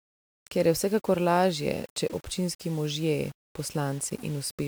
Kar je vsekakor lažje, če občinski možje, poslanci in